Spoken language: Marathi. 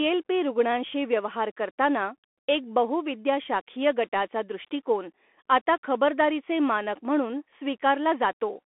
सीएलपी रुग्णांशी व्यवहार करताना एक बहुविद्याशाखीय गटाचा दृष्टीकोन आता खबरदारीचे मानक म्हणून स्वीकारला जातो.